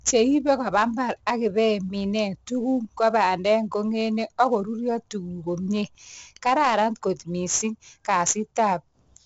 che iipe kopa mbar ak ipimine tuguk kou pandek, ak korurya tuguk komye. Kararan kot missing' kasit ap